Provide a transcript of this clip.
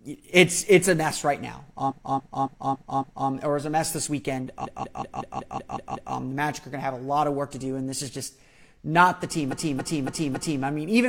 it's it's a mess right now, um, or is a mess this weekend. Um, the Magic are going to have a lot of work to do, and this is just not the team. I mean, even